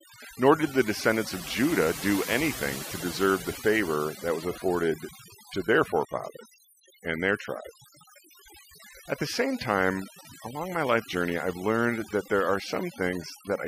Nor did the descendants of Judah do anything to deserve the favor that was afforded to their forefather and their tribe. At the same time, along my life journey, I've learned that there are some things that I